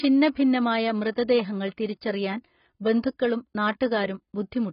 ഛിന്ന ഭിന്നമായ മൃതദേഹങ്ങൾ തിരിച്ചറിയാൻ ബന്ധുക്കളും നാട്ടുകാരും ബുദ്ധിമുട്ടി